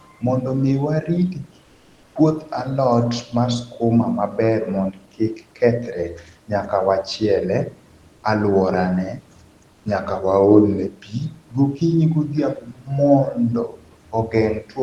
Mondo mi warit puoth alot mar skuma maber mondo kik kethre, nyaka wachiele aluora ne, nyaka waolne pii gokinyi godhiambo mondo ogeng’ two